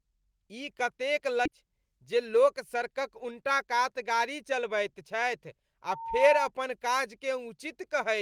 ई कतेक अछि जे लोक सड़कक उन्टा कात गाड़ी चलबैत छथि आ फेर अपन काजकेँ उचित कहैत